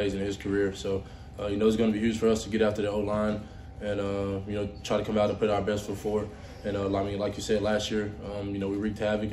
amazing in his career. So uh, you know it's going to be huge for us to get after the O line and uh, you know try to come out and put our best foot forward. And uh, I mean, like you said last year, um, you know we wreaked havoc,